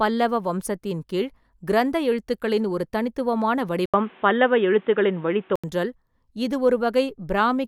பல்லவ வம்சத்தின் கீழ், கிரந்த எழுத்துக்களின் ஒரு தனித்துவமான வடிவம், பல்லவ எழுத்துகளின் வழித்தோன்றல், இது ஒரு வகை பிராமிக்